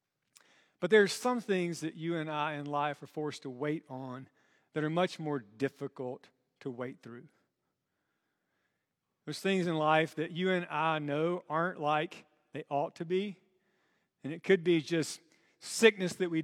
But there's some things that you and I in life are forced to wait on that are much more difficult to wait through. There's things in life that you and I know aren't like they ought to be. And it could be just sickness that we